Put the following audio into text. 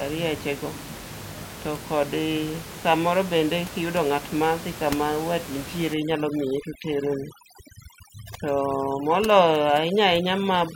arieche go. To kod, samoro bende kiyudo ng'at ma dhi kama wat nitiere, inyalo mie, toteroni. To moloyo ahinya ahinya